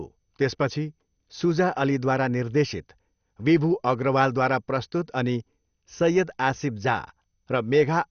त्यसपछि!, सुजा अलीद्वारा निर्देशित, विभु अग्रवालद्वारा प्रस्तुत अनि सैयद आसिफ जाह र मेघा